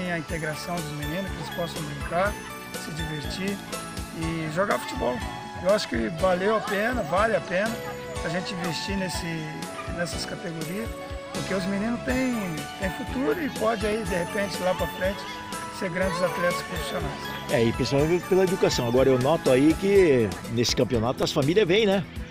a integração dos meninos, que eles possam brincar, se divertir e jogar futebol. Eu acho que valeu a pena, vale a pena a gente investir nesse, nessas categorias, porque os meninos têm, têm futuro e pode aí, de repente, lá para frente, ser grandes atletas profissionais. É, e principalmente pela educação. Agora eu noto aí que nesse campeonato as famílias vêm, né?